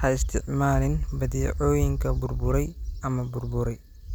Ha isticmaalin badeecooyinka burburay ama burburay.